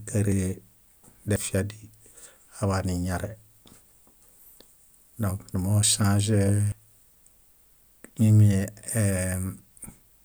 káree defia díi, aḃaniñare. Dõk numooŝãĵe mímie ee-